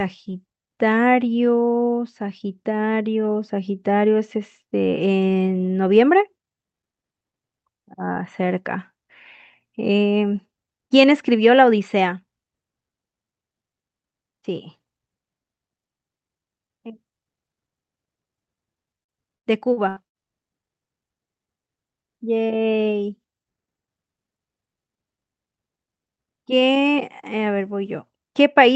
Sagitario, Sagitario, Sagitario es este en noviembre, ah, cerca. Em, ¿quién escribió La Odisea? Sí, eh, de Cuba. Yay. ¿Qué? eh, a ver, voy yo. ¿Qué país